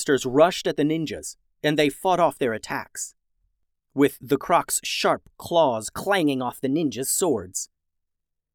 rushed at the ninjas, and they fought off their attacks, with the croc's sharp claws clanging off the ninjas' swords.